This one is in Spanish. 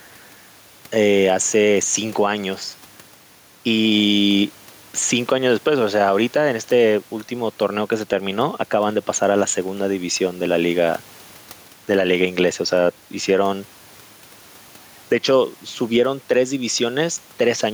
eh, hace 5 años. Y cinco años después, o sea, ahorita en este último torneo que se terminó, acaban de pasar a la segunda división de la liga de la liga inglesa. O sea, hicieron de hecho, subieron 3 divisiones 3